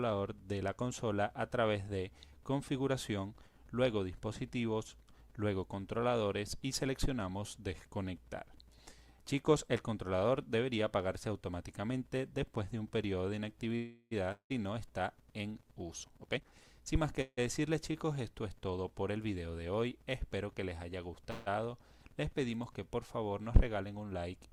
controlador de la consola a través de configuración, luego dispositivos, luego controladores y seleccionamos desconectar. Chicos, el controlador debería apagarse automáticamente después de un periodo de inactividad si no está en uso, ¿ok? Sin más que decirles chicos, esto es todo por el video de hoy, espero que les haya gustado, les pedimos que por favor nos regalen un like